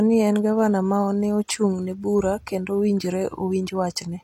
ni en gavana ma ne ochung�ne bura kendo owinjore owinj wachne